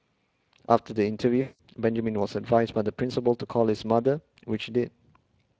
after the interview Benjamin was advised by the Principal to call his mother which did